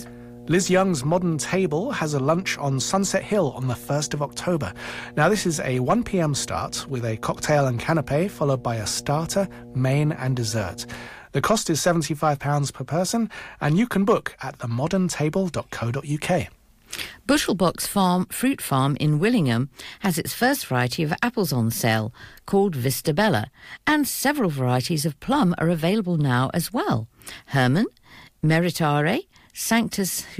Liz Young's Modern Table has a lunch on Sunset Hill on the 1st of October. Now, this is a 1 pm start with a cocktail and canapé, followed by a starter, main, and dessert. The cost is £75 per person, and you can book at themoderntable.co.uk. Bushelbox Farm Fruit Farm in Willingham has its first variety of apples on sale, called Vistabella, and several varieties of plum are available now as well. Herman, Meritare, Sanctus